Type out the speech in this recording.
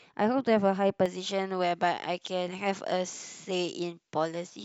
I hope to have a higher position whereby I can have a say in policies